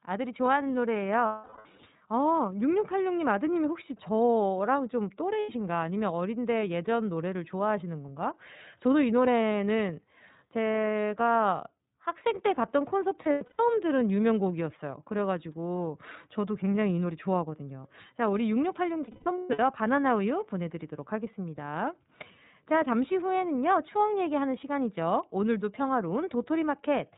아들이 좋아하는 노래예요. 어, 6686님 아드님이 혹시 저랑 좀 또래이신가? 아니면 어린데 예전 노래를 좋아하시는 건가? 저도 이 노래는 제가 학생 때 갔던 콘서트에서 처음 들은 유명곡이었어요. 그래가지고 저도 굉장히 이 노래 좋아하거든요. 자, 우리 6686님께 선물로요. 바나나 우유 보내드리도록 하겠습니다. 자, 잠시 후에는요, 추억 얘기하는 시간이죠. 오늘도 평화로운 도토리 마켓.